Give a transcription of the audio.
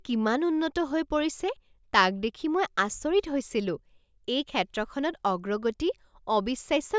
কিমান উন্নত হৈ পৰিছে তাক দেখি মই আচৰিত হৈছিলো। এই ক্ষেত্ৰখনত অগ্ৰগতি অবিশ্বাস্য